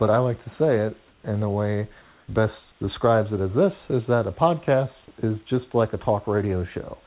But I like to say it in the way best describes it as this is that a podcast is just like a talk radio show.